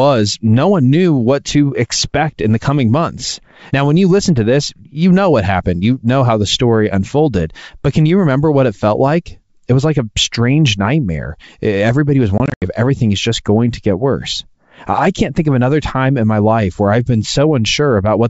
was, no one knew what to expect in the coming months. Now, when you listen to this, you know what happened. You know how the story unfolded. But can you remember what it felt like? It was like a strange nightmare. Everybody was wondering if everything is just going to get worse. I can't think of another time in my life where I've been so unsure about what